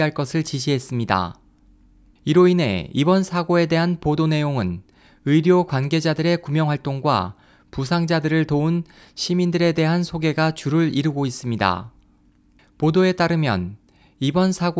것을 지시했습니다. 이로 인해 이번 사고에 대한 보도 내용은 의료 관계자들의 구명 활동과 부상자들을 도운 시민들에 대한 소개가 주를 이루고 있습니다. 보도에 따르면 이번 사고에